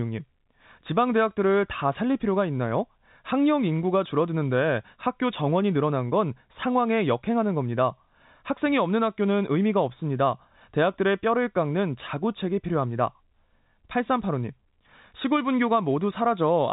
지방 대학들을 다 살릴 필요가 있나요? 학령 인구가 줄어드는데 학교 정원이 늘어난 건 상황에 역행하는 겁니다. 학생이 없는 학교는 의미가 없습니다. 대학들의 뼈를 깎는 자구책이 필요합니다. 8385님, 시골 분교가 모두 사라져